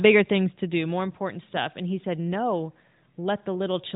bigger things to do, more important stuff." And he said, "No, let the little children